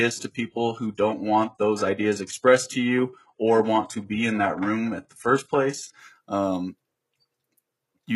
to people who don't want those ideas expressed to you or want to be in that room at the first place um, you